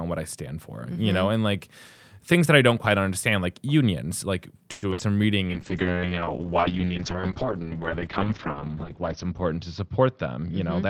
and what I stand for, mm-hmm. you know, and like, things that I don't quite understand, like unions, like doing some reading and figuring out why unions are important, where they come from, like why it's important to support them, you mm-hmm. know, that